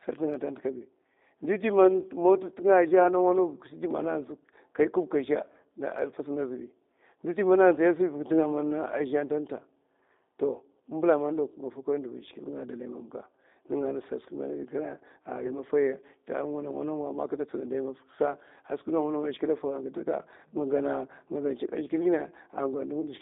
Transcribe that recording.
azhè katè kaɓi ndi di man moto tunga azhè, mbèla man nga shidan a gièè a zhigilè a skwi man kinè tsina a dayi maffa a skwi man yè gèèè atanta,